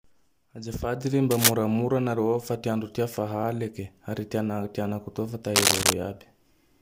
Azafady rehe mba moramora nareo fa ty andro tia fa halike. Ary ty ana-anako tia fa te iroro iaby.